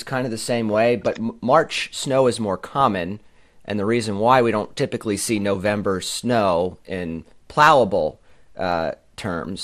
kind of the same way, but March snow is more common, and the reason why we don't typically see November snow in plowable uh, terms